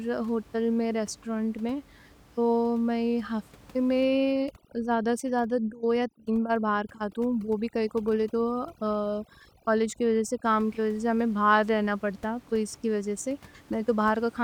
ہوٹل میں ریسٹورنٹ میں تو میں ہفتے میں زیادہ سے زیادہ دو یا تین بار باہر کھاتوں، وہ بھی کائیں کوں بولے تو کالج کی وجہ سے کام کی وجہ سے ہمیں باہر رہنا پڑتا تو اس کی وجہ سے باہر کا